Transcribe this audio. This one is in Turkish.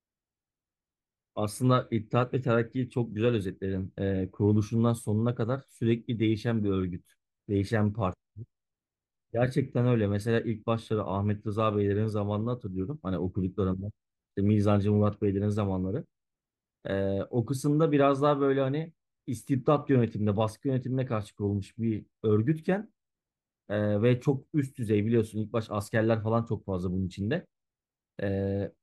Aslında İttihat ve Terakki'yi çok güzel özetledin. Ee, kuruluşundan sonuna kadar sürekli değişen bir örgüt, değişen bir parti. Gerçekten öyle. Mesela ilk başları Ahmet Rıza Beylerin zamanını hatırlıyorum. Hani okuduklarımdan. İşte Mizancı Murat Beylerin zamanları. Ee, o kısımda biraz daha böyle hani istibdat yönetimine, baskı yönetimine karşı kurulmuş bir örgütken e, ve çok üst düzey biliyorsun ilk baş askerler falan çok fazla bunun içinde. Ee,